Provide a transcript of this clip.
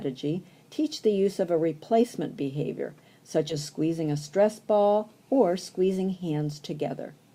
strategy, teach the use of a replacement behavior, such as squeezing a stress ball or squeezing hands together.